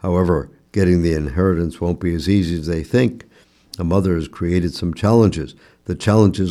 However, getting the inheritance won't be as easy as they think. The mother has created some challenges. The challenges